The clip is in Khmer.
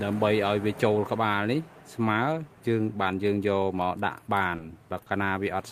ដើម្បីឲ្យវាចូល ក្បាលនេះ ស្មើយើង បានយើងយកមកដាក់បានបើកាលណាវាអត់